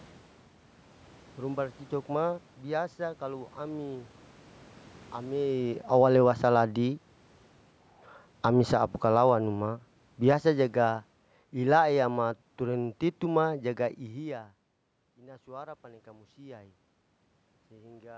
burung barcicok ma biasa kalu ami, ami awe wala saladi ami sa apukalawa nu ma, biasa jaga ila'a yama ma, tulan tituma jaga ihia ina suara paling kamusiahe sehingga.